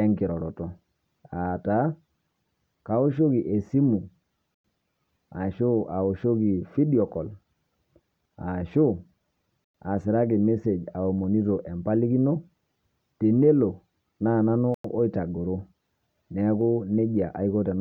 enkiroroto aata kaoshoki esimu ashu aoshoki video call ashuu asirakii message aomonito empalikino teneloo naa nanu oitagoro. Neeku nejaa aiko